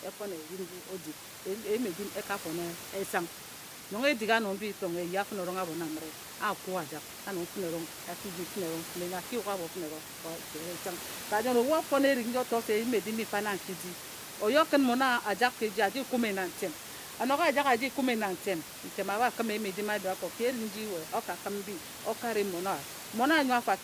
e fone erik nji o dik. Eyim edim e ka fon e nsang no e dik ano mbi fǝne erong e yea abhon a kua a juk na nong fǝne erong nne nyo a ki yuk abho ka ere chang ka jen obhu o fon erik nji o tok se Eyim edim mbi mfa na n ki di o yi o kǝn mmon owa a jak ka eji a ji kumi na ntem a nok a jak a ji kumi na ntem, ntem a bha kǝm eyim edim ahi afo ka erik o ka kǝm mbi o kare mmon owa mmon owa anyo afo a ki